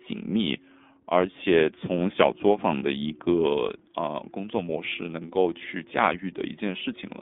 紧密，而且从小作坊的一个呃工作模式能够去驾驭的一件事情了。